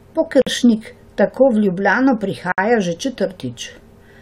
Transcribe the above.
Pokeršnik tako v Ljubljano prihaja že četrtič.